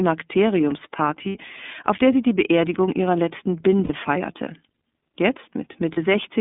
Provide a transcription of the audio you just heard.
Klimakteriumsparty, auf der sie die Beerdigung ihrer letzten Binde feierte. Jetzt, mit Mitte 60,